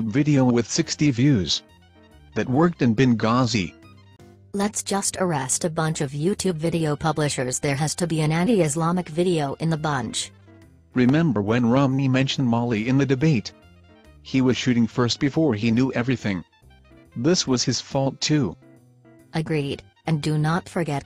video with 60 views that worked in Benghazi. Let's just arrest a bunch of YouTube video publishers there has to be an anti-Islamic video in the bunch. Remember when Romney mentioned Mali in the debate? He was shooting first before he knew everything. This was his fault too. Agreed, and do not forget